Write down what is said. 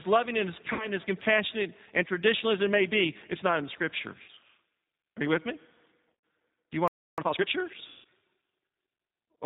loving and as kind, as compassionate and traditional as it may be, it's not in the scriptures. Are you with me? Do you want to follow scriptures